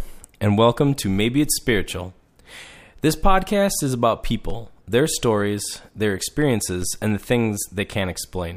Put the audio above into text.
and welcome to Maybe It's Spiritual. This podcast is about people, their stories, their experiences, and the things they can't explain.